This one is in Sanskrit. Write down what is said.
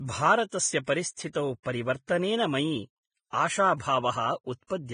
भारतस्य परिस्थितौ परिवर्तनेन मयि आशाभावः उत्पद्यते।